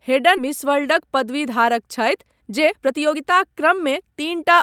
Hayden miss वर्ल्डक पदवी धारक छथि जे प्रतियोगिताक क्रममे तीनटा